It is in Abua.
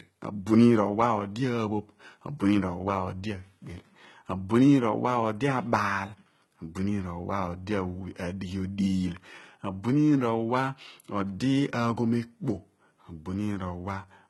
abuniin r'owa odi aaphoph, abuniin r'owa odi akper, abuniin r'owa odi abaal abuniin rowa odi adighi odiil, abuniin r'owa odi aghom ekpo, abuniin r'owa